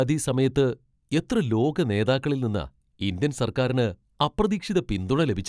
സമയത്ത് എത്ര ലോക നേതാക്കളിൽ നിന്നാ ഇന്ത്യൻ സർക്കാരിന് അപ്രതീക്ഷിത പിന്തുണ ലഭിച്ചത്!